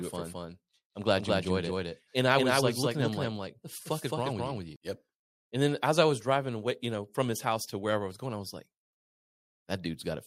do it for fun." I'm glad you enjoyed it. And I was like looking at him like, the fuck is wrong with you? Yep. And then as I was driving away, you know, from his house to wherever I was going, I was like, that dude's got it